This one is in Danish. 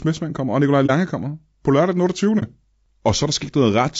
Mesmer kommer, og Nikolaj Lange kommer på lørdag den 28. Og så er der sket noget ret